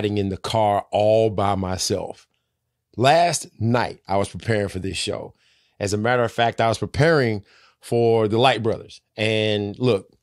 in the car all by myself. Last night, I was preparing for this show. As a matter of fact, I was preparing for the Light Brothers. And look,